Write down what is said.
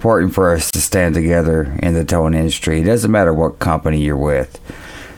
important for us to stand together in the towing industry. It doesn't matter what company you're with